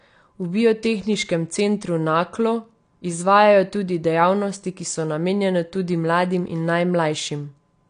V Biotehniškem centru Naklo izvajajo tudi dejavnosti, ki so namenjene tudi mladim in najmlajšim.